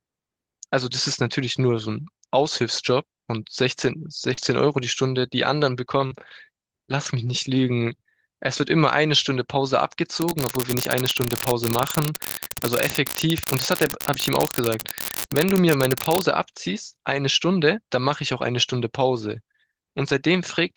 Also das ist natürlich nur so ein Aushilfsjob und 16, 16 Euro die Stunde, die anderen bekommen. Lass mich nicht lügen. Es wird immer eine Stunde Pause abgezogen, obwohl wir nicht eine Stunde Pause machen. Also effektiv. Und das hat er, habe ich ihm auch gesagt. Wenn du mir meine Pause abziehst, eine Stunde, dann mache ich auch eine Stunde Pause. Und seitdem fragt